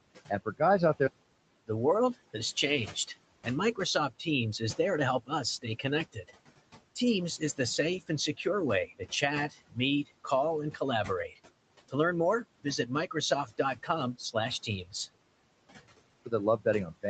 And for guys out there, the world has changed, and Microsoft Teams is there to help us stay connected. Teams is the safe and secure way to chat, meet, call, and collaborate. To learn more, visit Microsoft.com/Teams. slash that love betting on fantasy,